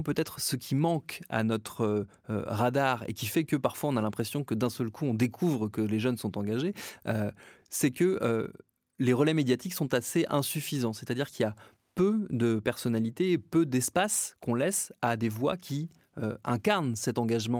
peut-être ce qui manque à notre radar et qui fait que parfois on a l'impression que d'un seul coup on découvre que les jeunes sont engagés, c'est que les relais médiatiques sont assez insuffisants. C'est-à-dire qu'il y a peu de personnalités, peu d'espace qu'on laisse à des voix qui euh, incarnent cet engagement